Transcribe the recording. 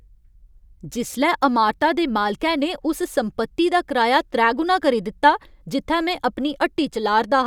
जिसलै अमारता दे मालकै ने उस संपत्ति दा कराया त्रैगुना करी दित्ता जित्थै में अपनी हट्टी चलाऽ 'रदा